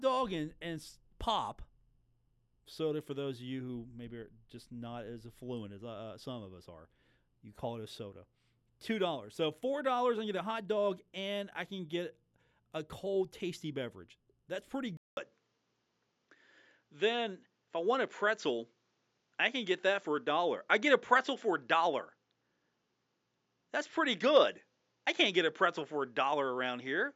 dog and, and pop soda for those of you who maybe are just not as affluent as uh, uh some of us are. You call it a soda. $2. So $4, I get a hot dog and I can get a cold, tasty beverage. That's pretty good. Then, if I want a pretzel, I can get that for a dollar. I get a pretzel for a dollar. That's pretty good. I can't get a pretzel for a dollar around here.